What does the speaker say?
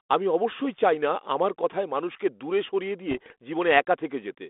আমি অবশ্যই চাই না আমার কথায় মানুষকে দূরে সরিয়ে দিয়ে জীবনে একা থেকে যেতে!